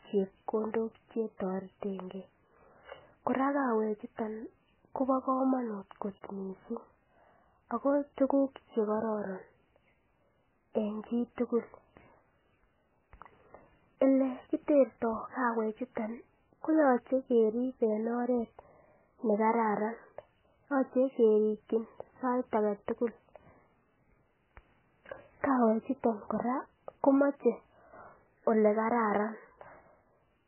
chepkondok che toretenge. Kora kawechuton kobo komonut kot misng ago tuguk che kororon en chi tugul. Ole kiterto kawechuto, koyoche kerib en oret ne kararan. Yoche kerikin sait age tugul. Kawechuton kora komoche ole kararan